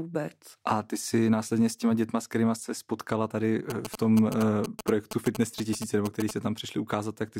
vůbec. A ty si následně s těma dětma, s kterými se spotkala tady eh, v tom eh, projektu Fitness 3000, nebo který se tam přišli ukázat, tak ty